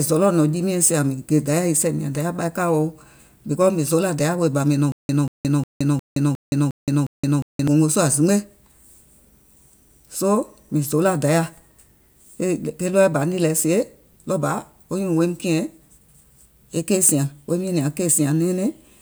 zɔ̀lɔ̀ nɔ̀ŋ jii miɛ̀ŋ sùà mìŋ gè Dayà e sɛ̀ mìàŋ Dayà ɓaikàoo, because mìŋ zoolà Dayà wèè miŋ go nàŋ nɔ̀ŋ gòngò sùà zimgbe. Soo mìŋ zoolà Dayà, ke ɗɔɔɛ̀ bà nìì lɛ sie, ɗɔɔ bà wo nyùùŋ woim kìɛ̀ŋ keì sìàŋ, woim nyìnìàŋ keì sìàŋ, e kèì sìàŋ nɛɛnɛŋ,